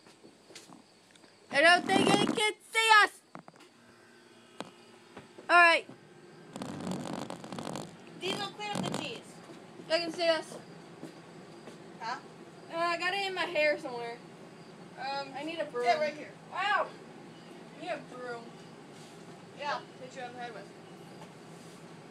I don't think it can see us. Alright. These Diesel, clean up the cheese. They can see us. Huh? Uh, I got it in my hair somewhere. Um, I need a broom. Yeah, right here. Wow. You have a broom. Yeah, hit you on the head with.